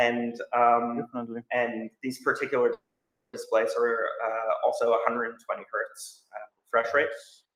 And um, and these particular displays are uh, also 120 hertz uh, refresh rate